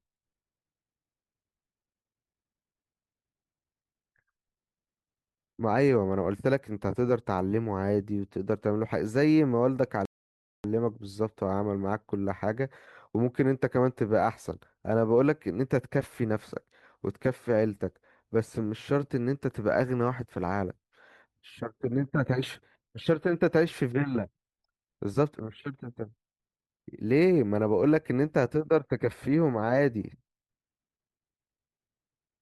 ما ايوه ما انا قلت لك انت هتقدر تعلمه عادي وتقدر تعمله حاجه زي ما والدك علمك بالظبط وعمل معاك كل حاجه وممكن انت كمان تبقى احسن انا بقولك ان انت تكفي نفسك وتكفي عيلتك بس مش شرط ان انت تبقى اغنى واحد في العالم مش شرط ان انت تعيش مش شرط ان انت تعيش في فيلا بالظبط مش شرط انت ليه ما انا بقولك ان انت هتقدر تكفيهم عادي